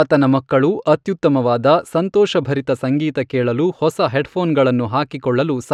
ಆತನ ಮಕ್ಕಳು ಅತ್ಯುತ್ತಮವಾದ, ಸಂತೋಷಭರಿತ ಸಂಗೀತ ಕೇಳಲು ಹೊಸ ಹೆಡ್ಫೋನ್ಗಳನ್ನು ಹಾಕಿಕೊಳ್ಳಲು